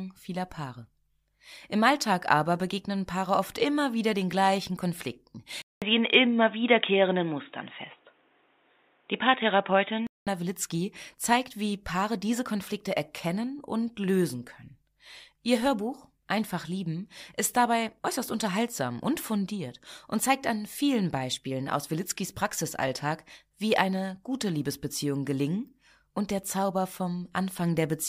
vieler Paare. Im Alltag aber begegnen Paare oft immer wieder den gleichen Konflikten, hängen sie in immer wiederkehrenden Mustern fest. Die Paartherapeutin Anna Wilitzki zeigt, wie Paare diese Konflikte erkennen und lösen können. Ihr Hörbuch Einfach lieben ist dabei äußerst unterhaltsam und fundiert und zeigt an vielen Beispielen aus Wilitzkis Praxisalltag, wie eine gute Liebesbeziehung gelingen und der Zauber vom Anfang der